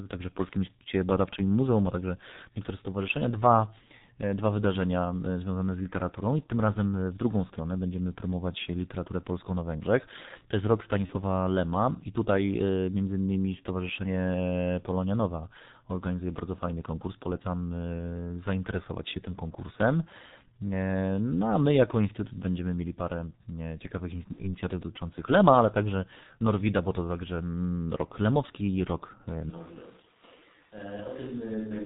także w Polskim Instytucie Badawczym i Muzeum, a także niektóre stowarzyszenia, dwa, e, dwa wydarzenia e, związane z literaturą i tym razem e, w drugą stronę będziemy promować literaturę polską na Węgrzech. To jest rok Stanisława Lema i tutaj między innymi Stowarzyszenie Polonia Nowa organizuje bardzo fajny konkurs. Polecam zainteresować się tym konkursem. E, no a my jako Instytut będziemy mieli parę e, ciekawych inicjatyw dotyczących Lema, ale także Norwida, bo to także rok lemowski i rok e, norwidowski. O tym w